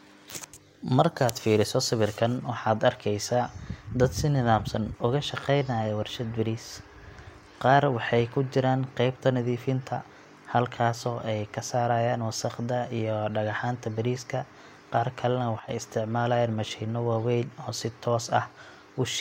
Markaad fiiriso sawirkan, waxaad arkaysaa dad si nidaamsan uga shaqeynaya warshad bariis. Qaar waxay ku jiraan qaybta nadiifinta, halkaasoo ay ka saarayaan wasakhda iyo dhagaxaanta bariiska. Qaar kalena waxay isticmaalayaan mashiinno waaweyn oo si toos ah u